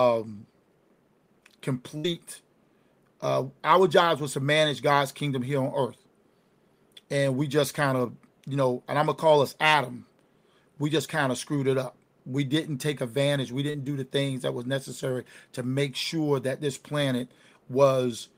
um, complete. Uh, our jobs was to manage God's kingdom here on earth, and we just kind of, you know, and I'm gonna call us Adam. We just kind of screwed it up. We didn't take advantage. We didn't do the things that was necessary to make sure that this planet was